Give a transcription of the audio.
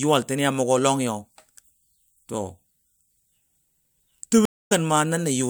yuwal tɨnɨ a mʊgɔ lɔngi to tɨbo təgən ma nəngə ni